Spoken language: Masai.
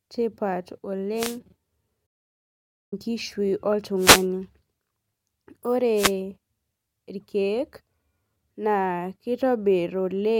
tipat oleng tenkushui oltungani ore irkiek na kitobir oleng